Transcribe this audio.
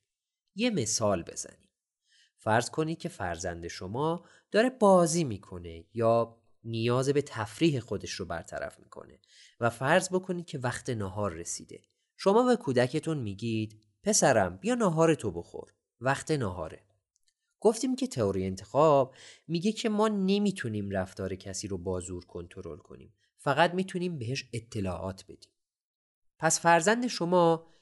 یه مثال بزنیم فرض کنید که فرزند شما داره بازی میکنه یا نیاز به تفریح خودش رو برطرف میکنه و فرض بکنید که وقت نهار رسیده شما به کودکتون میگید پسرم بیا ناهار تو بخور وقت ناهاره گفتیم که تئوری انتخاب میگه که ما نمیتونیم رفتار کسی رو بازور کنترل کنیم فقط میتونیم بهش اطلاعات بدیم پس فرزند شما